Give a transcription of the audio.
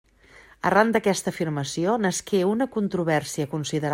Arran d'aquesta afirmació, nasqué una controvèrsia considerable